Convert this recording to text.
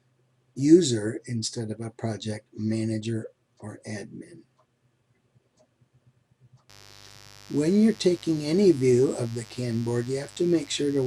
user instead of a project manager or admin. When you're taking any view of the Kanboard, you have to make sure to